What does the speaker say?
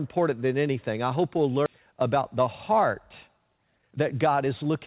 important than anything, I hope we'll learn about the heart that God is looking